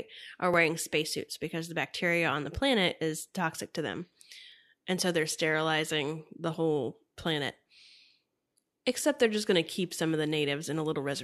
are wearing spacesuits because the bacteria on the planet is toxic to them. And so they're sterilizing the whole planet. Except they're just going to keep some of the natives in a little